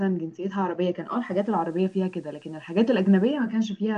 جنسيتها عربية كان أول الحاجات العربية فيها كده لكن الحاجات الأجنبية ما كانش